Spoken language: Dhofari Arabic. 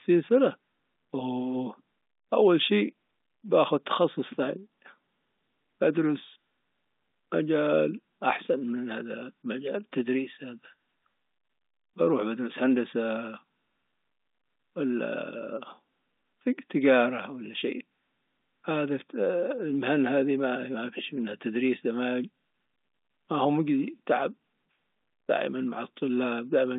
سنة خمسين سنة؟ أول شي باخذ تخصص ثاني، بدرس مجال أحسن من هذا المجال هذا ، التدريس. بروح بدرس هندسة والا تجارة والا شي. المهن هذه ما شي منها فايدة، هذا التدريس هذا ماهو مجدي ، تعب دايما التصحيح دايم مع الطلاب،